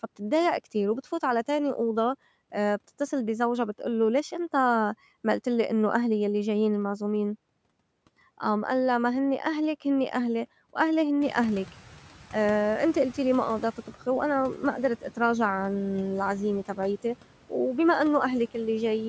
فا بتدّايئ كتير وبتفوت على تاني أوضى بتتّصل بي زوجا بتئلّو ليش إنت ما إلتلّي إنّو أهلي يلّي جاين المعزومين؟ آم ألّا ما هنّي أهلك هنّي أهلي وأهلي هنّي أهلك إنت إلتيلي ما آدرى تطبخي وأنا ما أدرت أتراجع عن العزيمة تبعيتي وبي ما إنّو أهلك الّي جاين